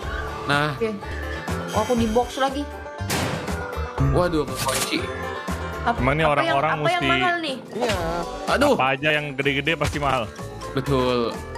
Nah. Oke. Oh, aku di box lagi. Waduh, kunci. Apa, Emang ini orang-orang mesti yang mahal nih? Iya. Aduh. Apa aja yang gede-gede pasti mahal. Betul.